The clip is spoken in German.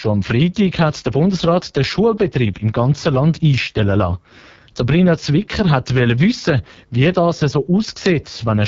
Schon am Freitag hat der Bundesrat den Schulbetrieb im ganzen Land einstellen lassen. Sabrina Zwicker hat wissen, wie das so aussieht, wenn eine